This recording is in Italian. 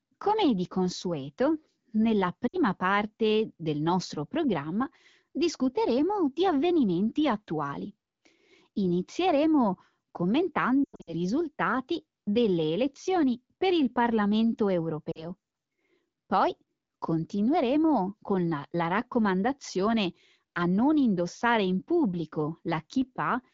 Come di consueto, nella prima parte del nostro programma discuteremo di avvenimenti attuali. Inizieremo commentando i risultati delle elezioni per il Parlamento europeo. Poi continueremo con la raccomandazione a non indossare in pubblico la kippa